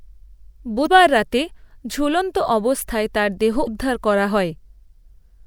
বুধবার রাতে ঝূলন্ত অবস্থায় তার দেহ উদ্ধার করা হয়